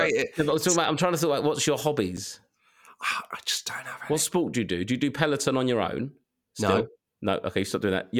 rate it. I'm, about, I'm trying to think. Like, what's your hobbies? Ah, I just don't have. Any. What sport do you do? Do you do peloton on your own? Still? No, no. Okay, you stop doing that.